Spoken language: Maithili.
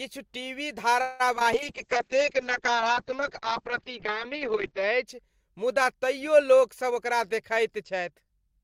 किछु टीवी धारावाहिक कतेक नकारात्मक आ प्रतिगामी होइत अछि मुदा तैयो लोकसभ ओकरा देखैत छथि।